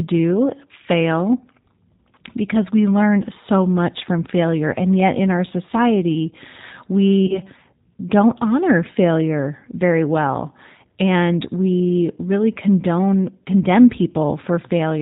do, fail, because we learn so much from failure. And yet, in our society, we don't honor failure very well. And we really condone, condemn people for failure.